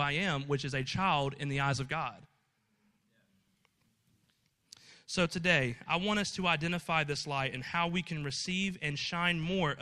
I am, which is a child in the eyes of God. So today, I want us to identify this light and how we can receive and shine more